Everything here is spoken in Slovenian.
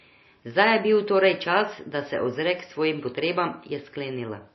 Zdaj je bil torej čas, da se ozre k svojim potrebam, je sklenila.